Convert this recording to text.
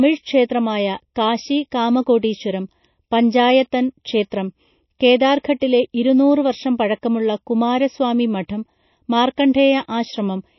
തമിഴ് ക്ഷേത്രമായ കാശി കാമകോടീശ്വരം പഞ്ചായതൻ ക്ഷേത്രം, കേദാർഘട്ടിലെ ഇരുന്നൂറ് വർഷം പഴക്കമുള്ള കുമാരസ്വാമി മഠം, മാർക്കണ്ഡേയ ആശ്രമം